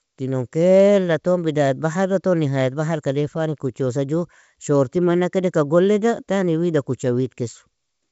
kaila ton, bidayat bahara ton, nihayat baharka daifani, kuchosa juu shortig mana kedeka golleda, tani wida kucha widkesu.